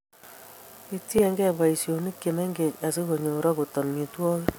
Kitiegen boishonik che mengech asikonyor akot amitwokik